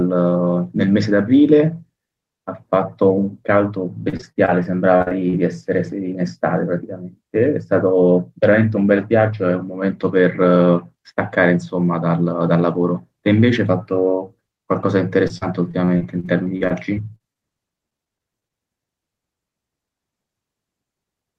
dal- nel mese d'aprile, ha fatto un caldo bestiale, sembrava di, di essere sì, in estate praticamente. È stato veramente un bel viaggio e un momento per eh, staccare insomma dal, dal lavoro. Te invece hai fatto qualcosa di interessante ultimamente in termini di viaggi?